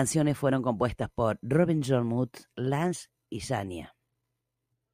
canciones fueron compuestas por Robert John "Mutt" Lange y Shania.